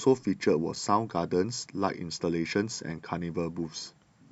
featured were sound gardens light installations and carnival booths